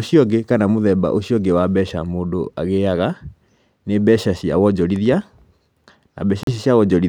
ŭcio ŭngĩ kana mŭtheba ŭcio ŭngĩ wa mbeca mŭndŭ agĩaga nĩ mbeca cia wajorithia na mbeca ici cia wonjorithia